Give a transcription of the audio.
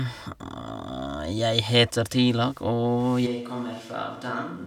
Jeg heter Tilak, og jeg kommer fra Bhutan.